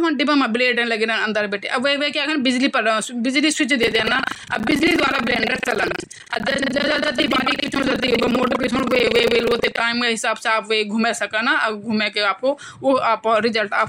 येमा